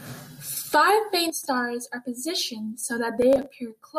Five faint stars are positioned so that they appear